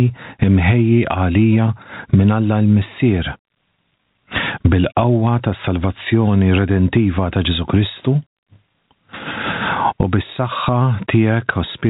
imħejji għalija minn Alla l-Missir bil-qawwa tas-salvazzjoni redentiva ta' Ġesu Kristu u bis-saħħa tiegħek u Spirtu